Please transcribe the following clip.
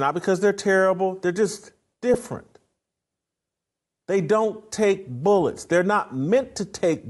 not because they're terrible, they're just different. They don't take bullets. They're not meant to take